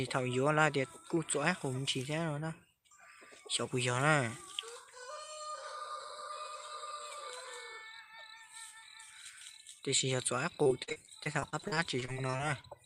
thảo yếu là để cụ chỗ ác cũng chỉ thế rồi đó 小不小呢？这是要抓狗的，这条卡布拉只用 nó đó.